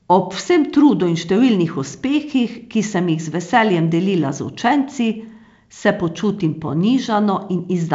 Ob vsem trudu in številnih uspehih, ki sem jih z veseljem delila z učenci, se počutim ponižano in